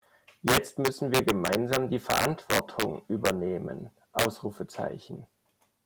Jetzt müssen wir gemeinsam die Verantwortung übernehmen!